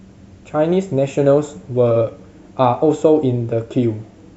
Chinese nationals were are also in the queue